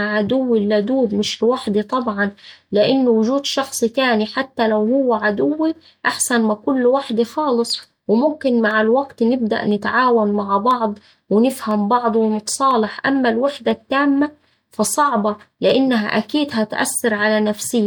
عدوي اللدود مش لوحدي طبعا لإن وجود شخص تاني حتى لو هوه عدوي أحسن ما أكون لوحدي خالص، وممكن مع الوقت نبدأ نتعاون مع بعض ونفهم بعض ونتصالح. أما الوحدة التامة فصعبة لإنها أكيد هتأثر على نفسيتي.